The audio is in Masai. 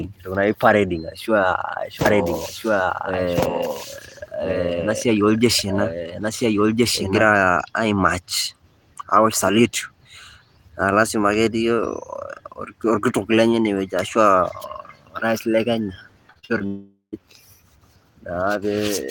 entoki naji parading ashu aa ee ena siai oljeshi ena egira aimatch, awosh salute naa lazima pee etii orkitok lenye ine wueji ashu a orais le kenya ashu a naa pee